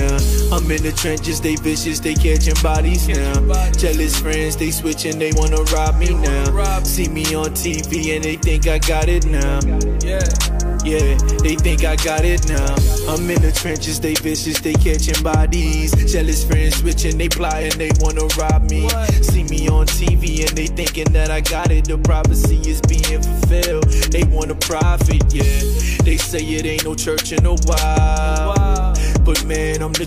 now. I'm in the trenches, they vicious, they catching bodies now. Jealous friends, they switching, they wanna rob me now. See me on TV and they think I got it now. Yeah, they think I got it now. I'm in the trenches, they vicious, they catching bodies. Jealous friends switching, they plotting, they wanna rob me. See me on TV and they thinking that I got it. The prophecy is being fulfilled. They wanna profit, yeah. They say it ain't no church in the wild. But man, I'm the